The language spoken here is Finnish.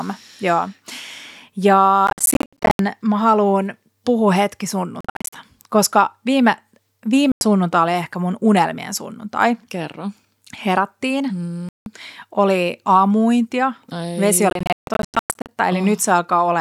Joo. Ja sitten mä haluan puhua hetki sunnuntaista, koska viime, viime sunnuntai oli ehkä mun unelmien sunnuntai. Kerro. Herättiin, hmm. oli aamuintia, Ei. vesi oli 14 astetta, eli oh. nyt se alkaa olla